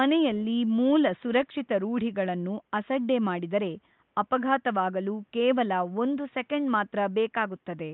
ಮನೆಯಲ್ಲಿ ಮೂಲ ಸುರಕ್ಷಿತ ರೂಢಿಗಳನ್ನು ಅಸಡ್ಡೆ ಮಾಡಿದರೆ ಅಪಘಾತವಾಗಲು ಕೇವಲ ಒಂದು ಸೆಕೆಂಡ್ ಮಾತ್ರ ಬೇಕಾಗುತ್ತದೆ.